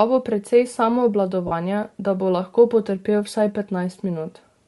bo precej samoobvladovanja, da bo lahko potrpel vsaj petnajst minut.